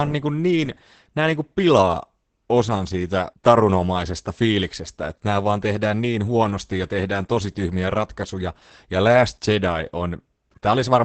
on niinku niin, nämä niinku pilaa osan siitä tarunomaisesta fiiliksestä, että nämä vaan tehdään niin huonosti ja tehdään tosi tyhmiä ratkaisuja. Ja Last Jedi on, tämä olisi